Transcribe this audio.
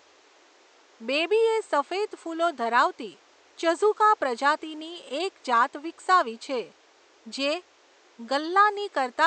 બેબીએ સફેદ ફૂલો ધરાવતી ચઝુકા પ્રજાતિની એક જાત વિકસાવી છે જે ગલ્લાની કરતાં